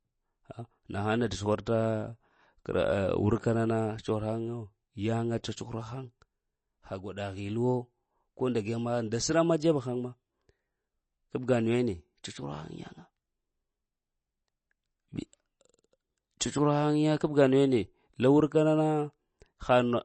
na haŋ na da cuhurata, wurka nana cuhura haŋ yaŋa wo nahan ha gwaɗa hilli wo ko ndage ma nda sra ma dzeb haŋ kabga nuwene cacurahaŋ yaŋa. Cucuhurahaŋ gaŋa kabga nuwene la wurka nana, ha na